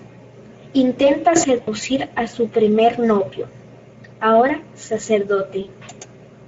Intenta seducir a su primer novio, ahora sacerdote.